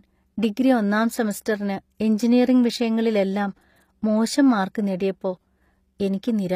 degree ഒന്നാം സെമസ്റ്ററിന് engineering വിഷയങ്ങളിലെല്ലാം മോശം മാർക്ക് നേടിയപ്പോ, എനിക്ക്